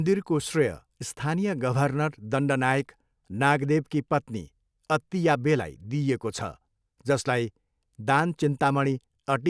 मन्दिरको श्रेय स्थानीय गभर्नर दण्डनायक नागदेवकी पत्नी अत्तियाब्बेलाई दिइएको छ, जसलाई दानचिन्तामणि